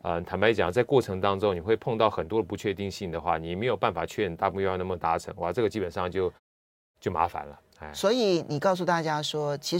呃，坦白讲，在过程当中你会碰到很多的不确定性的话，你没有办法确认大目标能不能达成。哇，这个基本上就就麻烦了。所以你告诉大家说，其